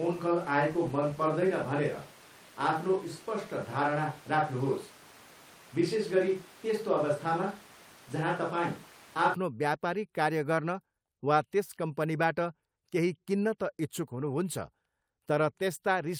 phone call आएको मन पर्दैन भनेर आफ्नो स्पष्ट धारणा राख्नुहोस्, विशेषगरी त्यस्तो अवस्थामा जहाँ तपाईँ आफ्नो व्यापारिक कार्य गर्न वा त्यस कम्पनीबाट केही किन्न त इच्छुक हुनुहुन्छ तर त्यस्ता रिस